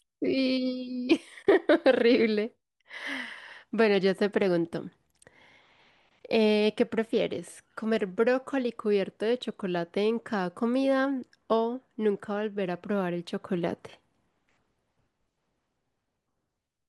Sí, horrible. Bueno, yo te pregunto, eh, ¿qué prefieres? ¿Comer brócoli cubierto de chocolate en cada comida o nunca volver a probar el chocolate?